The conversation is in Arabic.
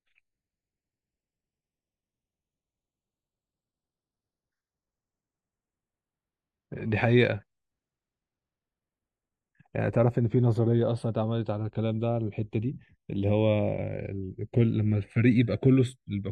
دي حقيقة يعني تعرف ان في نظريه اصلا اتعملت على الكلام ده على الحته دي اللي هو ال- كل لما الفريق يبقى كله س- يبقى